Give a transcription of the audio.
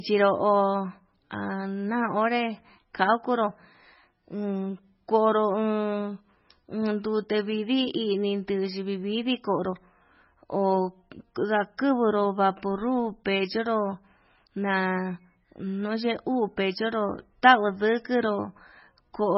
ichinro ho ha na onre kaukuro, umm konro uun, uun ndute vidii ini induchi vidii konró uun ndakuvuro vapurut pechonró, na'a none uu pechonró tau ndukuro konró